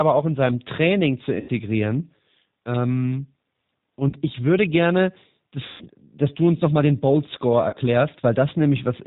aber auch in seinem Training zu integrieren. Ähm, und ich würde gerne, dass, dass du uns nochmal den Bold Score erklärst, weil das nämlich was